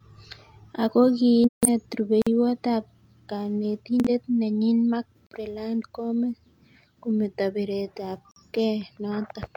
Ako kiinet rubeiwot ab kanetindet nenyin Mark Breland kometo biret ab ke noto.